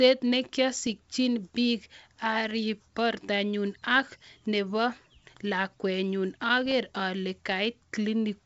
nesikisyechin pikk arip. portonyu ak nepo. lakwet nenyuu ager ale kait klinik